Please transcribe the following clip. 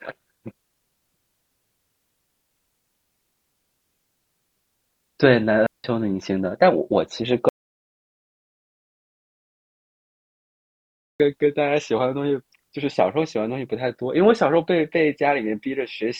对，篮球明星的，但我我其实个跟跟大家喜欢的东西，就是小时候喜欢的东西不太多，因为我小时候被被家里面逼着学